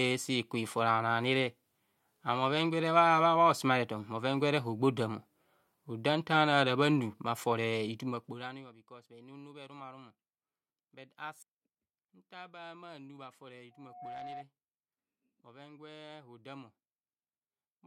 si ku ifore bhano ani an bhoven gwere bhosumare ton bhoven hogbodan, hodam nta bhano ara bha nu bhafore ituma kpere bkosi bhenụnụ bherum a'rum bur asi ntav be bhahumo bhamu bha fore itumakpere bhovengwe bodam